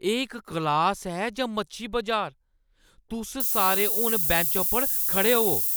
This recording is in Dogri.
एह् इक क्लास ऐ जां मच्छी बजार? तुस सारे हून बैंचें पर खड़े होवो !